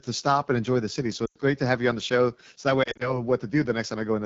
to stop and enjoy the city. So great to have you on the show. So that way I know what to do the next time I go into